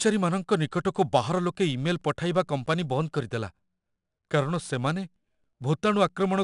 କର୍ମଚାରୀମାନଙ୍କ ନିକଟକୁ ବାହାର ଲୋକେ ଇମେଲ ପଠାଇବା କମ୍ପାନୀ ବନ୍ଦ କରିଦେଲା, କାରଣ ସେମାନେ ଭୂତାଣୁ ଆକ୍ରମଣକୁ